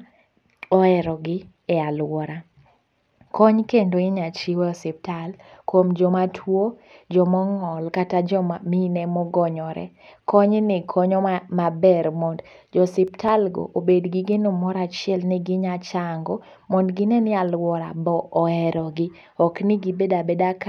oherogi e alwuora, kony kendo inyal chiew e ospital kuom joma tuo joma ongo'l kata joma mine ma ogonyore, konyni konyo maber mond jo osiptal go obed gi geno moro achiel ni gi nya chango mondo gi ne ni aluora be oherogi ok ni gibedo abeda